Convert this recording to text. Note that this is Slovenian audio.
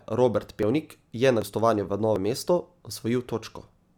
Robert Pevnik je na gostovanju v Novem mestu osvojil točko.